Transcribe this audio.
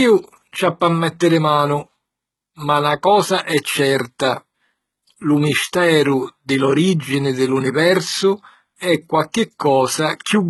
ci appi a mèttiri manu. Ma na cosa è certa: lu misteru di l'orìgini di l'universu è qualchi cosa chiù